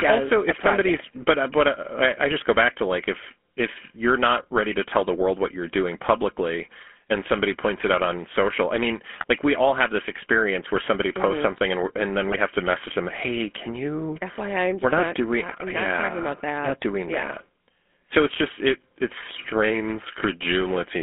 does. also, if somebody's, but uh, but uh, I, I just go back to like if if you're not ready to tell the world what you're doing publicly, and somebody points it out on social. I mean, like we all have this experience where somebody posts mm-hmm. something and and then we have to message them, "Hey, can you FYI, I'm just we're not, not doing ta- I'm not yeah, talking about that. Not doing yeah. that." So it's just it it strains credulity